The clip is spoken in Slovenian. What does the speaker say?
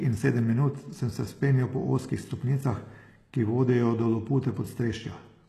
in sedem minut sem se vzpenjal po ozkih stopnicah, ki vodijo do lopute podstrešja.